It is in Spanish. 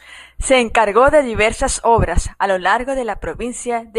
Se encargó de diversas obras a lo largo de la provincia de